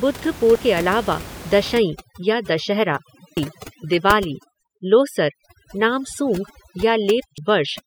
बुद्ध पूर्णिमा के अलावा दशईं या दशहरा, होली, दिवाली, लोसर, नामसूंग या लेपचा वर्ष